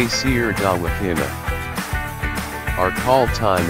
Taysir Dawakina, our call time